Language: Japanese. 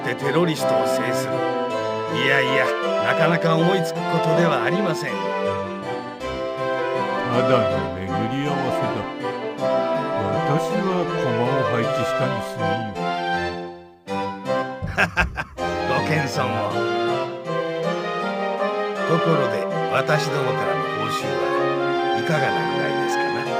てテロリストを制するいやいやなかなか思いつくことではありませんただの巡り合わせだ私は駒を配置したにすぎんよころで私どもからの報酬はいかがなくらいですかな